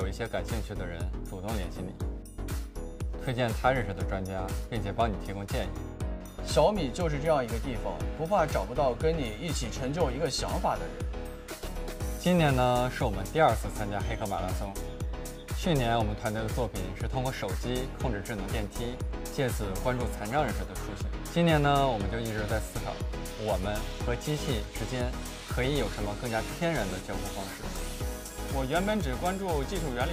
有一些感兴趣的人主动联系你，推荐他认识的专家，并且帮你提供建议。小米就是这样一个地方，不怕找不到跟你一起成就一个想法的人。今年呢，是我们第二次参加黑客马拉松。去年我们团队的作品是通过手机控制智能电梯，借此关注残障人士的出行。今年呢，我们就一直在思考我们和机器之间。可以有什么更加天然的交互方式？我原本只关注技术原理